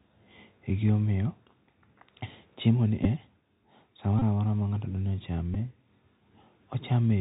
E gima omiyo, chiemo nie, samoramora ma ng'ato dwaro ni ochame, ochame